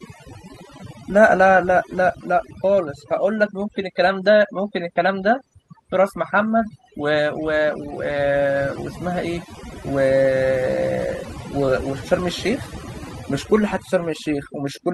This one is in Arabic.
لا لا لا لا لا خالص هقول لك ممكن الكلام ده ممكن الكلام ده في راس محمد و... و... و... واسمها ايه و... و... وشرم الشيخ مش كل حتى شرم الشيخ ومش كل